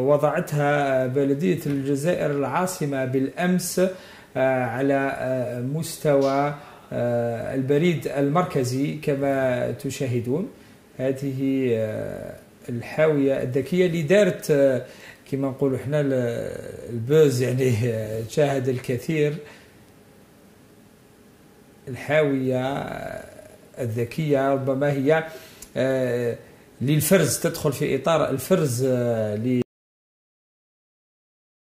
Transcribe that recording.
وضعتها بلديه الجزائر العاصمه بالامس على مستوى البريد المركزي كما تشاهدون هذه الحاويه الذكيه اللي دارت كما نقولوا حنا البوز يعني شاهد الكثير الحاوية الذكية ربما هي آه، للفرز تدخل في إطار الفرز آه،